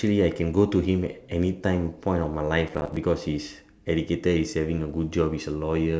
actually I can go to him at any time point of my life ah he is educated he have a good job he is a lawyer